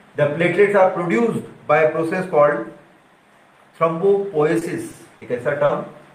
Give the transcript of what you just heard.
the platelets are produced by a process called thrombopoiesis. Thrombopoiesis a term. Term